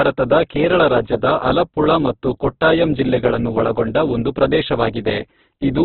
ಭಾರತದ ಕೇರಳ ರಾಜ್ಯದ ಅಲಪ್ಪುಳ ಮತ್ತು ಕೊಟ್ಟಾಯಂ ಜಿಲ್ಲೆಗಳನ್ನು ಒಳಗೊಂಡ ಒಂದು ಪ್ರದೇಶವಾಗಿದೆ, ಇದು